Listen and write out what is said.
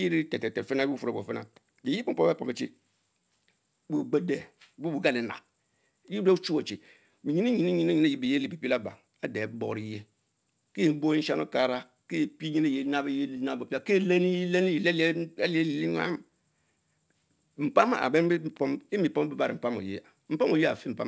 yee ten ten ton firma le loufum bun fma, leyie pom pour ass еро ba Ughedee buch ugalia mab, yeh me Qehave come le beyin yine yious alove yee ente pie pies laba ade aans borige kie buong cohami okara kie pre my ee nabeye nab opir kie lebo elens lengves elich Cinyouum, mpa mpa aye, mpam oye afie mpan